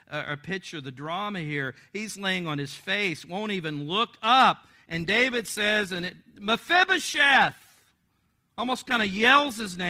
uh, or picture the drama here. He's laying on his face, won't even look up. And David says, and it, Mephibosheth, almost kind of yells his